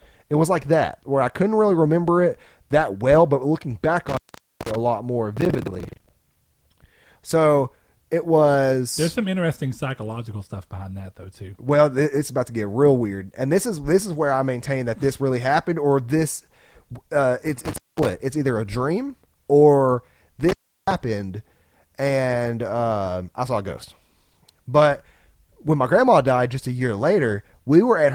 It was like that, where I couldn't really remember it that well, but looking back a lot more vividly. So it was. There's some interesting psychological stuff behind that, though, too. Well, it's about to get real weird, and this is this is where I maintain that this really happened, or this, uh, it's It's either a dream or this happened, and uh, I saw a ghost. But when my grandma died just a year later, we were at